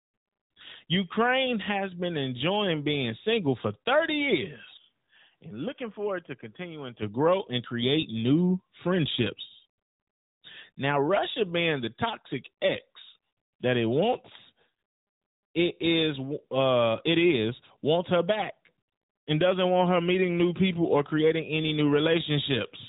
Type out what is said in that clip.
Ukraine has been enjoying being single for 30 years and looking forward to continuing to grow and create new friendships. Now, Russia being the toxic ex that it wants it is uh it is wants her back and doesn't want her meeting new people or creating any new relationships.